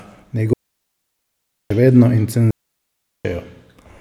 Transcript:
Njegovega še vedno intenzivno iščejo.